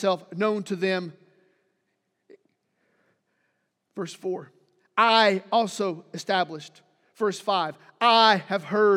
myself known to them. Verse 4 I also established. Verse 5 I have heard